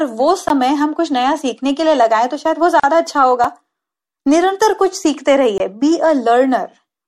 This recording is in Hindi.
वो समय हम कुछ नया सीखने के लिए लगाएं तो शायद वो ज़्यादा अच्छा होगा निरंतर कुछ सीखते रहिए बी अ लर्नर